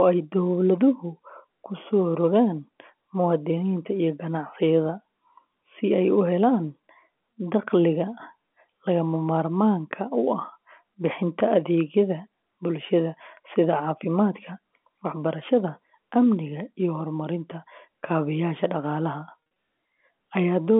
ay dowladuhu ku soo rogaan muwaadiniinta iyo ganacsiyada, si ay u helaan dakhliga lagama maarmaanka u ah bixinta adeegyada bulshada sida caafimaadka, waxbarashada, amniga, iyo horumarinta kaabeyaasha dhaqaalaha, ayaa door